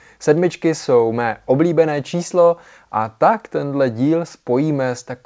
Sedmičky jsou mé oblíbené číslo a tak tenhle díl spojíme s